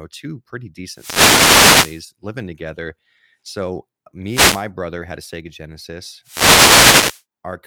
know, two pretty decent sized families living together. So me and my brother had a Sega Genesis. Uh, our